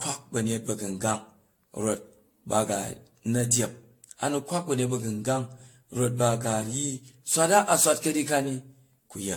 kwak ba̱nyet ba̱gungang rot baga na dyep, a nu kwak ba̱nyet ba̱gungang rot ba ryyi swat da a swat ka̱ryyi ka ni ku yet